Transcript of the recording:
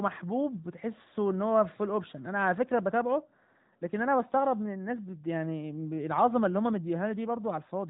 ومحبوب بتحسه ان هو فول اوبشن انا على فكره بتابعه لكن انا بستغرب من الناس بت- يعني ب- العظمه اللي هم مديها له دي برضو على الفاضي